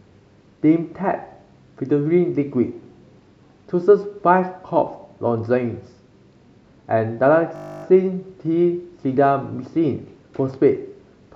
Dimetapp Phenylephrine Liquid Tussils five Cough Lozenges and Dalacin T Clindamycin Phosphate